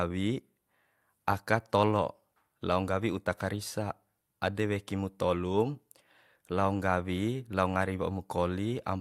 nggawi aka tolo lao nggawi uta karisa ade weki mu tolum lao nggawi lao ngari waumu koli